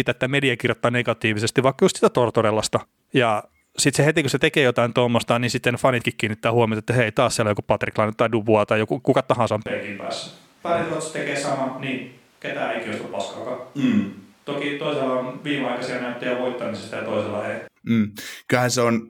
että media kirjoittaa negatiivisesti vaikka just sitä Tortorellasta. Ja sitten se heti, kun se tekee jotain tuommoista, niin sitten fanitkin kiinnittää huomiota, että hei, taas siellä on joku Patrick Laine tai Dubua tai joku, kuka tahansa on penkin päässä. Pärit mm. tekee saman, niin ketään ei kiinnosta paskaakaan. Mm. Toki toisella on viimeaikaisia näyttöjä voittamisesta ja toisella ei. Mm. Kyllähän se on